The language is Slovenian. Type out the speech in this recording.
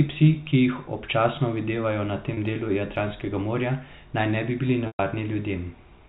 psi, ki jih občasno videvajo na tem delu Jadranskega morja, naj ne bi bili nevarni ljudem.